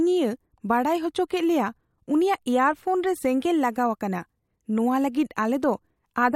ᱠᱤᱨᱤᱧᱤᱭᱟᱹ ᱵᱟᱰᱟᱭ ᱚᱪᱚᱠᱮᱫ ᱞᱮᱭᱟ, ᱩᱱᱤᱭᱟᱜ ᱤᱭᱟᱨᱯᱷᱳᱱ ᱨᱮ ᱥᱮᱸᱜᱮᱞ ᱞᱟᱜᱟᱣ ᱟᱠᱟᱱᱟ ᱾ ᱱᱚᱶᱟ ᱞᱟᱹᱜᱤᱫ ᱟᱞᱮ ᱫᱚ